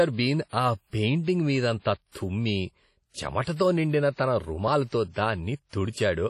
Been ఆ painting మీదంతా తుమ్మి, చెమటతో నిండిన తన రుమాలుతో దాన్ని తుడిచాడు.